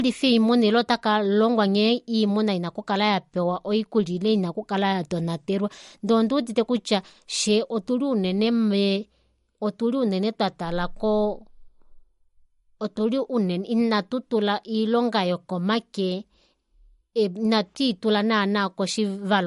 okulifa oimuna ile ota kalongwa nghee oimuna ina okukala yapewa oikulya ile nghee ina okukala yatonatelwa ndee onduudite utya fyee otuli unene mee otuli unene twatala koo otuli unene ina tutula iilonga yokomake ina twiitula naana koshivalo